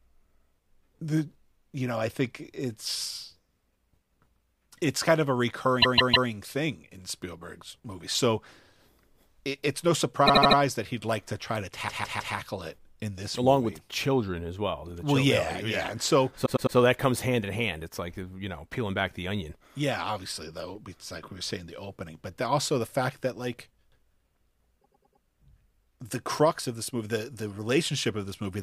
the you know, I think it's it's kind of a recurring thing in Spielberg's movies. So it, it's no surprise that he'd like to try to tackle it in this along movie. with children as well. well, yeah, yeah, yeah, and so so that comes hand in hand. It's like you know peeling back the onion. Yeah, obviously though, it's like we were saying the opening, but the, also the fact that like the crux of this movie, the the relationship of this movie